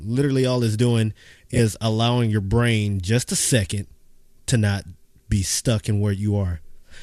literally all it's doing is allowing your brain just a second to not be stuck in where you are.